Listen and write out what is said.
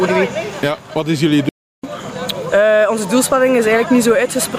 Woluwe. Ja, wat is jullie Eh, onze doelstelling is eigenlijk niet zo uitgesproken.